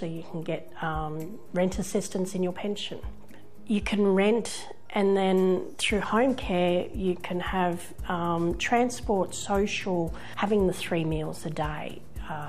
you can get um, rent assistance in your pension. You can rent and then through home care, you can have um, transport, social, having the three meals a day, uh,